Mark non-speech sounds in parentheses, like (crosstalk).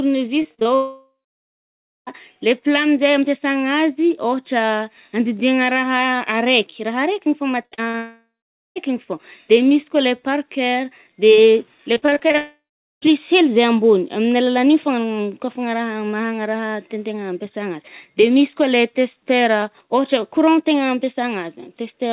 tourne-vice zao, Le plat aminje, ampiasàgna azy, ôhatra andidîàgna raha areky, raha areky igny fô mat (hesitation) areky igny fô. De misy koà le par-cœur, de le par-cœur prisy hely zay ambôny. Amin’ny alalan’igny fôgna agnokafagna raha amahagna raha tiàntegna ampiasagna azy. De misy koà le testeur, ôhatrao courant tegna ampiasagna azy. Tester